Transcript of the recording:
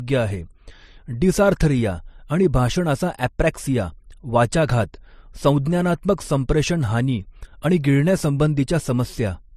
योग्य आहे, डिसार्थरिया आणि भाषणाचा अॅप्रॅक्सिया, वाचाघात, संज्ञानात्मक संप्रेषण हानी आणि गिळण्यासंबंधीच्या समस्या.